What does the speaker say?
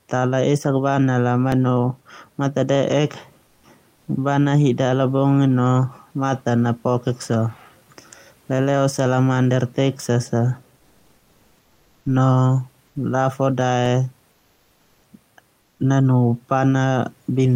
ta laesak bana la manu mata deek. Bana hida ala no matan a pokek so leleo salamnder texas no lafo dae pana bintang.